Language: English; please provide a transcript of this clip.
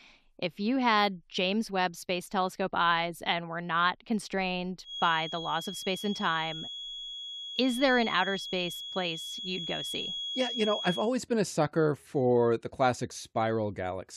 if you had James Webb Space Telescope eyes and were not constrained by the laws of space and time, is there an outer space place you'd go see? Yeah, you know, I've always been a sucker for the classic spiral galaxies